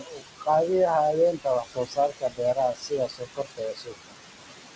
Kor u qaadida habaynta wax soo saarka beeraha sida sonkorta iyo suufka.